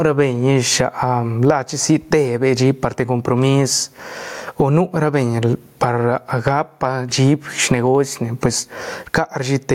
ra beñ ish las shi sii tebe chiib par te compromis o nu ra beñ par a gap pa chiib negoisne pues rca rashi te